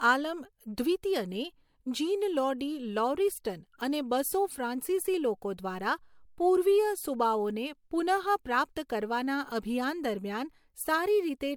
આલમ દ્વિતીયને Jean Law de Lauriston અને બસો ફ્રાન્સીસી લોકો દ્વારા પૂર્વીય સુબાઓને પુનઃપ્રાપ્ત કરવાના અભિયાન દરમિયાન સારી રીતે